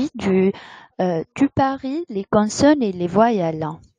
du tupari, les consonnes et les voyelles.